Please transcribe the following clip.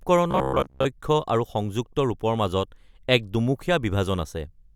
কৰণৰ প্ৰত্যক্ষ আৰু সংযুক্ত ৰূপৰ মাজত এক দুমুখীয়া বিভাজন আছে।